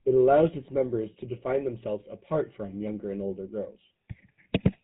It allows its members to define themselves apart from younger and older girls.